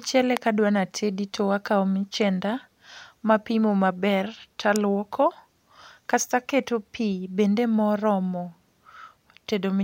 Mchele kadwana tedi to akawo michenda mapimo maber taluoko, kasta keto pi bende moromo tedo